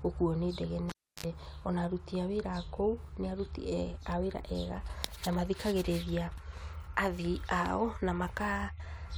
akuo nĩ ndege ona aruti a wĩra a kũu nĩ aruti a wĩra ega na mathikagĩrĩria athii ao na makamahingĩria